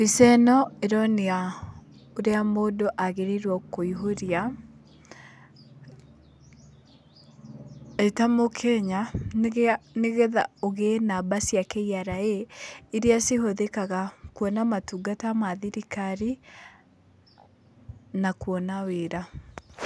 Mbica ĩno ĩronia, ũrĩa mũndũ agĩrĩirwo kũihũria, e ta mũkenya, nĩgetha ũgĩe namba cia KRA, iria cihũthĩkaga kuona motungata ma thirikari, na kuona wĩra.